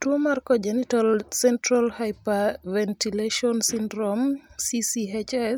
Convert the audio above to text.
Tuwo mar congenital central hypoventilation syndrome (CCHS)